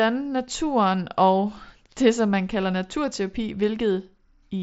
naturen og det, som man kalder naturterapi, hvilket